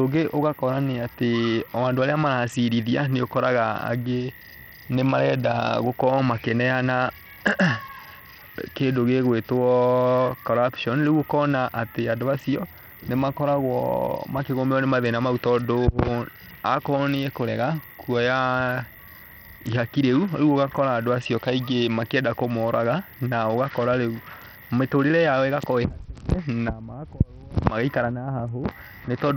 ũngĩ nĩ ũgakora nĩ atĩ o andũ arĩa maracirithia nĩ ũkoraga atĩ angĩ nĩ marenda gũkorwo makĩneana kĩndũ gĩgwĩtwo corruption rĩu ũkona atĩ andũ acio ni makoragwo makĩgũmĩrwo nĩ mathina macio tondũ, akorwo nĩ akũrega kuoya ihaki rĩu. Rĩu ũgakora andũ acio kaingĩ makienda kũmũraga, na ũgakora rĩu mĩturĩre yao ĩgakorwo thĩna-inĩ na magakorwo magĩikara na hahũ nĩ tondũ...